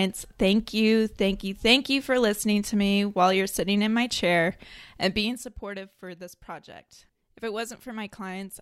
Thank you, thank you, thank you for listening to me while you're sitting in my chair and being supportive for this project. If it wasn't for my clients,